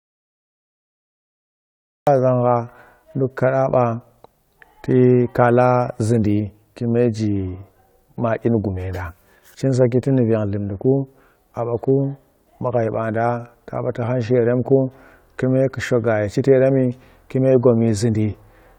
si shangha nduk kada ba tu kala zundi kume jii ma dyin gume da chine saki tu nu vang dlundi ku abaku bu ghai banda tu da ba tu khang sheremku gomi zundi,